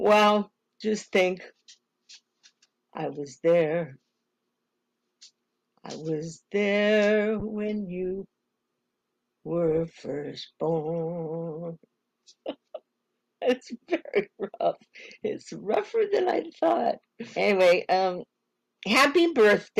Well, just think I was there. I was there when you were first born. it's very rough. It's rougher than I thought. Anyway, um, happy birthday.